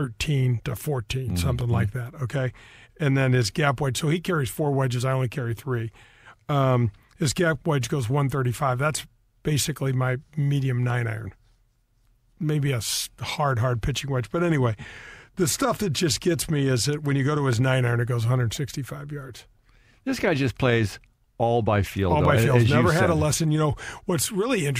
13 to 14, mm-hmm. something like that. Okay. And then his gap wedge. So he carries four wedges. I only carry three. Um, his gap wedge goes 135. That's basically my medium nine iron. Maybe a hard, hard pitching wedge. But anyway, the stuff that just gets me is that when you go to his nine iron, it goes 165 yards. This guy just plays all by feel. All though, by feel. Never had said. a lesson. You know what's really